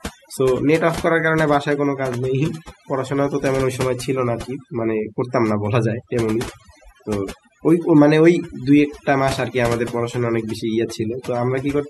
so net off করার কারণে বাসায় কোনো কাজ নেই পড়াশোনাও তো তেমন ওই সময় ছিল না আর কি মানে করতাম না বলা যায় এমনই তো ওই ও মানে ওই দুই একটা মাস আর কি আমাদের পড়াশোনা অনেক বেশি ইয়া ছিল তো আমরা কি করতাম